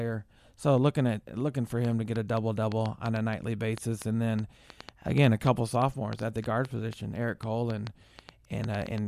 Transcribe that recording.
player. So looking at looking for him to get a double double on a nightly basis, and then again a couple sophomores at the guard position, Eric Cole and and uh, and,